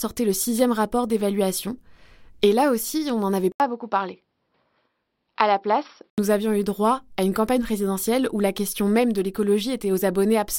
sortait le sixième rapport d'évaluation, et là aussi, on n'en avait pas beaucoup parlé. À la place, nous avions eu droit à une campagne présidentielle où la question même de l'écologie était aux abonnés absents.